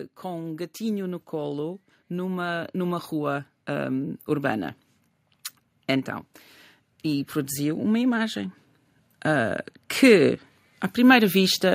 com um gatinho no colo numa, numa rua um, urbana. Então, e produziu uma imagem uh, que à primeira vista